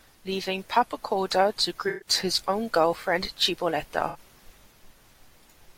leaving Pappacoda to greet his own girlfriend, Ciboletta.